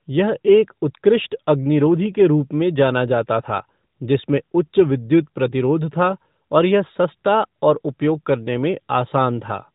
यह एक उत्कृष्ट अग्निरोधी के रूप में जाना जाता था, जिसमें उच्च विद्युत प्रतिरोध था, और यह सस्ता और उपयोग करने में आसान था।